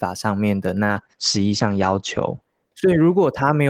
法上面的那十一项要求，所以如果他没有